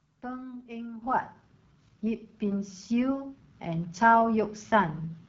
Png Eng Huat Yip Pin Xiu and Chao Yoke San